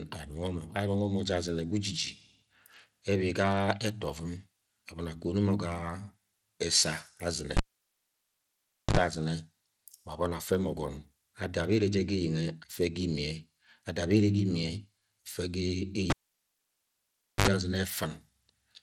annonge mo arongo mo se azime ga uji ji, ebi ga eto ovum aboni akono mo ga esa azine ozine ma aboni afe mo ogon ada be ere je gu eyeng-e-afe ga wmm a du be ere ga umne afe ga eyeng je azine effn